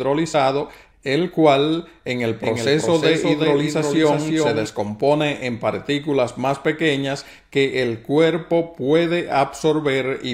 hidrolizado el cual en el proceso de hidrolización se descompone en partículas más pequeñas que el cuerpo puede absorber y